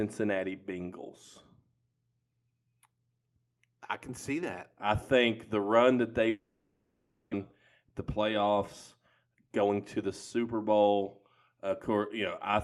Cincinnati Bengals. I can see that. I think the run that they on, the playoffs, going to the Super Bowl. Uh, you know, I